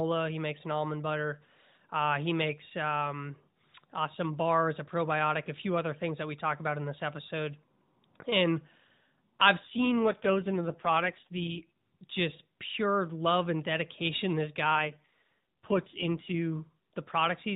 he makes an almond butter, uh, he makes um, uh, some bars, a probiotic, a few other things that we talk about in this episode. And I've seen what goes into the products, the just pure love and dedication this guy puts into the products he's